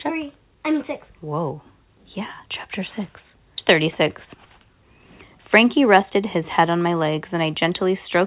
Three. I mean, six. Whoa. Yeah, chapter six. 36. Frankie rested his head on my legs, and I gently stroked